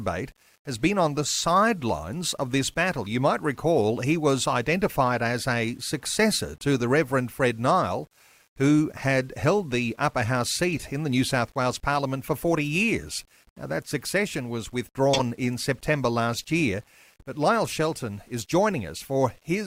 debate, has been on the sidelines of this battle. You might recall he was identified as a successor to the Reverend Fred Nile, who had held the upper house seat in the New South Wales Parliament for 40 years. Now, that succession was withdrawn in September last year. But Lyle Shelton is joining us for his